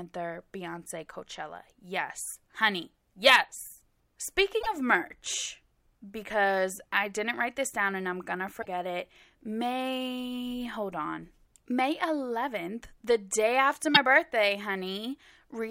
panther Beyonce Coachella. Yes, honey. Yes. Speaking of merch, because I didn't write this down and I'm going to forget it. May hold on. May 11th, the day after my birthday, honey,